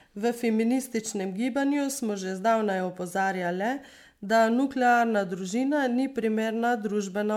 V feminističnem gibanju smo že zdavnaj opozarjale, da nuklearna družina ni primerna družbena